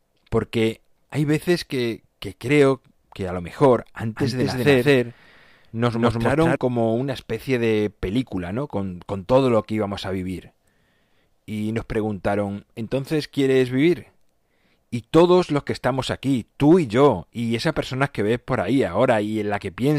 porque hay veces que, que creo que a lo mejor antes de nacer nos mostraron como una especie de película, ¿no? Con, todo lo que íbamos a vivir. Y nos preguntaron, ¿entonces quieres vivir? Y todos los que estamos aquí, tú y yo, y esas personas que ves por ahí ahora y en la que